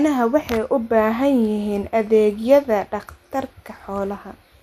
caanaha waxay u baahan yihiin adeegyada dhakhtarka xoolaha.